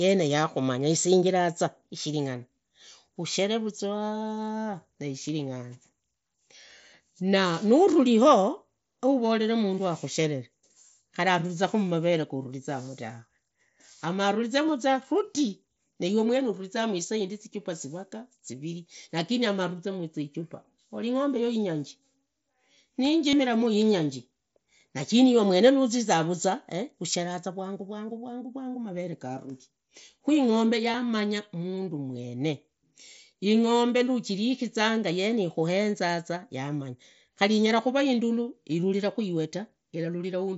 yene yakhumanya isingivaza ishiringanaza ushereefuzwa nishiringane na nururiho uvore mundu ashere khari avuriza mu mavere ga uvuriza tawe. Amarurize zamu ruti na we mwene isaindi vanyola inzu nindai ikari irimu, yavanna vanje vambezakhu, na vana vanje na vajukuu vambeza ikari indai, khari mbekhu numuriza wanje nivayinjire muhekhu ikavi ya vanavambere shichira ganyorekhanga nunyoli shindu ukhonyekhu wundi ukhavulakhukhonya wundi tawe paka umukhonye khu uvule khulekhaza ive unyangeza wenyene umanyee wenyene tawe ukhagula isukari ikilo indala ungwe wenyene murende nakhangwere khu tawe, genyekhana